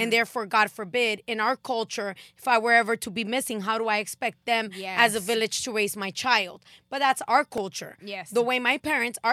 and therefore, God forbid, in our culture, if I were ever to be missing, how do I expect them yes. as a village to raise my child? But that's our culture. Yes, the way my parents, our